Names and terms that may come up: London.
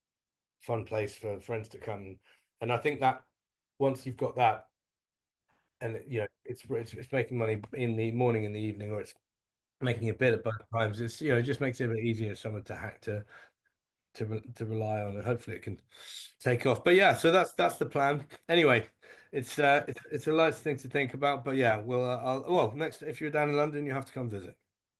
fun place for friends to come. And I think that once you've got that, and you know it's it's, it's making money in the morning, in the evening, or it's making a bit at both times. It's you know it just makes it a bit easier for someone to hack to to re- to rely on, and hopefully it can take off. But yeah, so that's that's the plan. Anyway, it's uh it's, it's a nice thing to think about. But yeah, well, uh, I'll, well, next if you're down in London, you have to come visit.